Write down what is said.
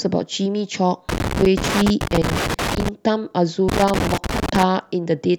about Jimmy Chok Kin Chui and Intan Azura Mokhtar in the